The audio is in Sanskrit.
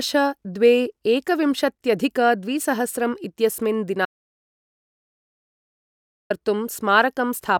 द्वे एकविंशत्यधिक द्विसहस्रं इत्यस्मिन् दिनाङ्के कर्तुं स्मारकं